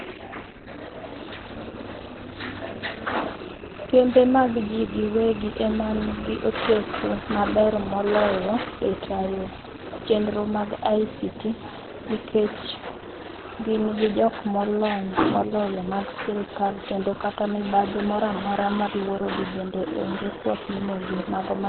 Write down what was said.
Kembe magji giwegi emngi oteku maber moloyo etayo chenro mag ICT nikech gin gi jok molony moloyo mag sirikal kendo kata mibadhi moro amora maluorogi bende onge kwapimogi mago